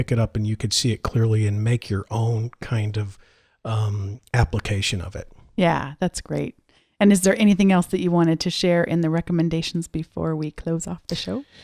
pick it up and you could see it clearly and make your own kind of um, application of it. Yeah, that's great. And is there anything else that you wanted to share in the recommendations before we close off the show?